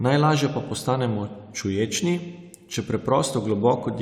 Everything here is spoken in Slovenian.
Najlaže pa postanemo čuječni, če preprosto globoko